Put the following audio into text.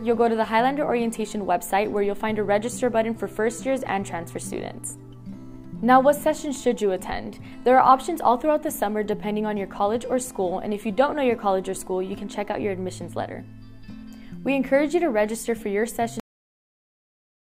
you'll go to the Highlander Orientation website where you'll find a register button for first years and transfer students. Now, what sessions should you attend? There are options all throughout the summer depending on your college or school, and if you don't know your college or school, you can check out your admissions letter. We encourage you to register for your session yourself